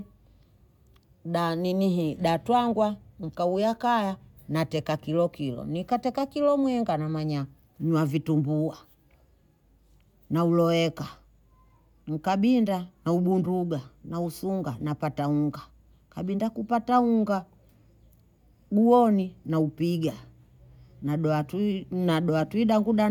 danihie datuangwa, mka uyakaya, nateka kilo kilo. Nikateka kilo mwenga na manyango. Ndiwa vitu mbuwa, na uloeka. Nkabinda, na ubunduga, na usunga, na pataunga. Kabinda kupataunga, guoni, na upigya. Nadoa tui- nadoa tui dangu